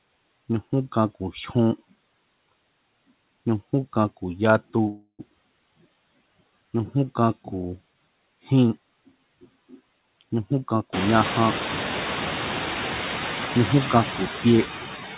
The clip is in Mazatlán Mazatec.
ñujún kan ku̱ jyon, ñujún kan ku̱ yatu, ñujún kan ku̱ jin, ñujún kan ku̱ ñajan, ñujún kan ku̱ tie,